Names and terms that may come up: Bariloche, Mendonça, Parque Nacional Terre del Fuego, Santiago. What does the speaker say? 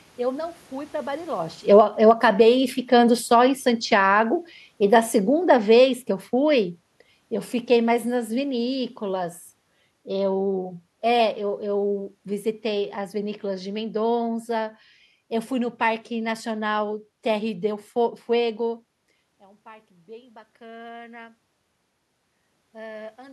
Eu não fui para Bariloche. Eu, eu acabei ficando só em Santiago. E da segunda vez que eu fui, eu fiquei mais nas vinícolas. Eu, é, eu, eu visitei as vinícolas de Mendonça. Eu fui no Parque Nacional Terre del Fo- Fuego. É um parque bem bacana. Ah,